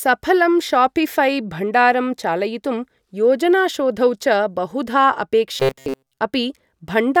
सफलं शोपिऴै भण्डारं चालयितुं योजनाशोधौ च बहुधा अपेक्षेते, अपि